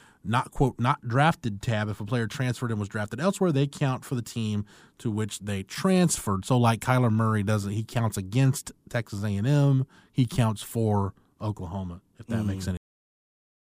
not quote not drafted tab if a player transferred and was drafted elsewhere they count for the team to which they transferred so like kyler murray doesn't he counts against texas a&m he counts for oklahoma if that mm-hmm. makes any